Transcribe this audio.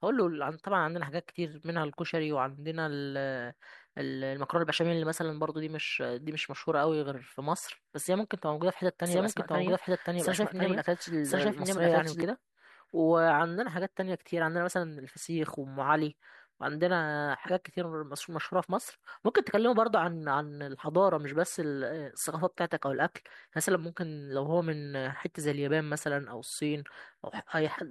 هقول له ال- عن- طبعا عندنا حاجات كتير منها الكشري وعندنا ال... ال- المكرونه البشاميل اللي مثلا برضو دي مش دي مش مشهوره قوي غير في مصر بس هي ممكن تبقى موجوده في حتت تانية باسماء تانية بس انا شايف ان هي من الاكلات ال- المصريه يعني وكده وعندنا حاجات تانية كتير عندنا مثلا الفسيخ وأم علي وعندنا حاجات كتير مش- مشهورة في مصر ممكن تكلموا برضو عن عن الحضارة مش بس ال- الثقافة بتاعتك أو الأكل مثلا ممكن لو هو من حتة زي اليابان مثلا أو الصين أو ح- أي حد